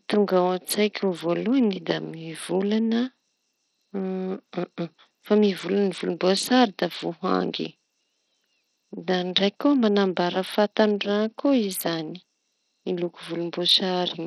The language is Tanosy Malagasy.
tonga ao an-tsaiko voalohany da mivolaña mivolaña volom-boasary da voangy da ndraiky koa manambara fahatanorana koa izañy loko volomboasary iñy.